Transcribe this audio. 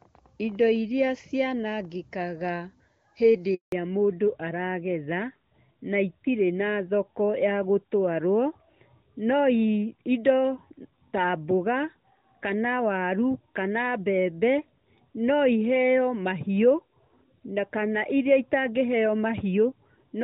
Indo iria cianangĩkaga hĩndĩ ĩrĩa mũndũ aragetha, na itirĩ na thoko ya gũtwarwo, no indo ta mboga kana waru, kana mbembe, no iheyo mahiũ, na kana iria itangĩheyo mahiũ, no